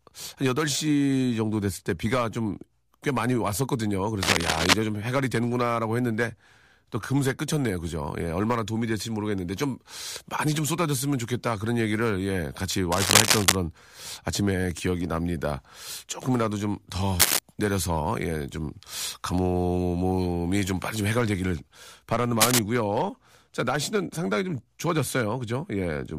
한 8시 정도 됐을 때 비가 좀 꽤 많이 왔었거든요. 그래서 야, 이제 좀 해갈이 되는구나라고 했는데 또 금세 끝쳤네요. 그죠? 예, 얼마나 도움이 될지 모르겠는데 좀 많이 좀 쏟아졌으면 좋겠다. 그런 얘기를 예, 같이 와이프랑 했던 그런 아침에 기억이 납니다. 조금이라도 좀더 내려서 예 좀 가뭄이 좀 빨리 좀 해결되기를 바라는 마음이고요. 자 날씨는 상당히 좀 좋아졌어요, 그죠? 예,